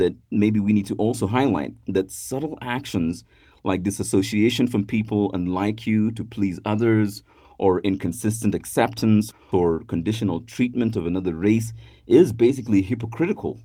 that maybe we need to also highlight that subtle actions like disassociation from people and like you to please others or inconsistent acceptance or conditional treatment of another race is basically hypocritical